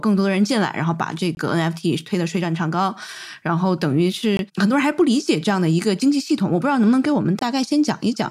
更多的人进来，然后把这个 NFT 推的水涨船高，然后等于是很多人还不理解这样的一个经济系统。我不知道能不能给我们大概先讲。讲一讲，